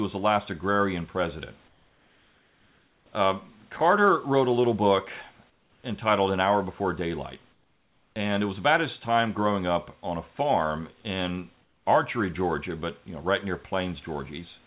was the last agrarian president. Uh, Carter wrote a little book entitled An Hour Before Daylight and it was about his time growing up on a farm in Archery, Georgia, but you know, right near Plains, Georgia. He's,